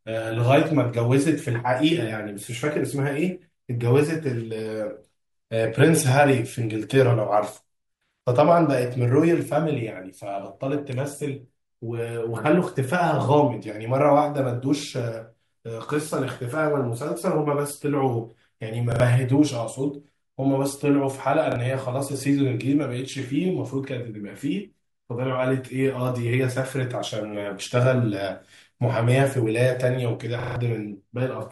آه، لغاية ما اتجوزت في الحقيقة يعني بس مش فاكر اسمها ايه اتجوزت ال- آه، برنس هاري في انجلترا لو عارف فطبعا بقت من رويال فاميلي يعني فبطلت تمثل و- وخلوا اختفائها غامض يعني مرة واحدة ما ادوش آه، آه، قصة لاختفائها من المسلسل هما بس طلعوا يعني ما مهدوش اقصد هما بس طلعوا في حلقة ان هي خلاص السيزون الجديد ما بقتش فيه المفروض كانت تبقى فيه فطلعوا قالت ايه اه دي هي سافرت عشان بتشتغل آه، محامية في ولاية تانية وكده حد من باقي الابطال